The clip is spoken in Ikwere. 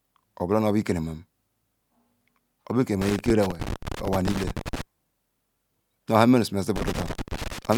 Obula nu bu kerima, obu ikerima eyah keru over nu le ley yom emeru si ma si budu ta ya